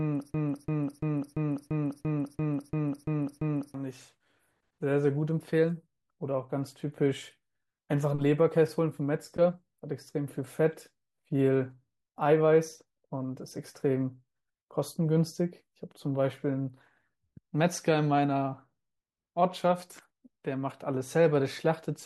kann ich sehr, sehr gut empfehlen. Oder auch ganz typisch einfach einen Leberkäse holen vom Metzger. Hat extrem viel Fett, viel Eiweiß und ist extrem kostengünstig. Ich habe zum Beispiel einen Metzger in meiner Ortschaft, der macht alles selber, der schlachtet